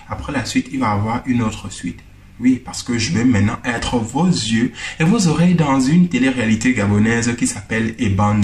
Après la suite, il va avoir une autre suite. Oui, parce que je vais maintenant être vos yeux et vos oreilles dans une télé-réalité gabonaise qui s'appelle Ebanza.